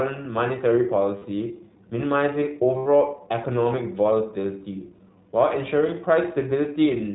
on monetary policy minimising overall economic volatility while ensuring price stability in